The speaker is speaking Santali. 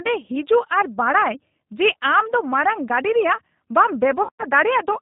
ᱦᱤᱡᱩᱜ ᱟᱨ ᱵᱟᱰᱟᱭ ᱡᱮ ᱟᱢ ᱫᱚ ᱢᱟᱨᱟᱝ ᱜᱟᱹᱰᱤ ᱨᱮᱭᱟᱜ ᱵᱟᱢ ᱵᱮᱵᱚᱥᱛᱟ ᱫᱟᱲᱮᱭᱟᱜ ᱫᱚ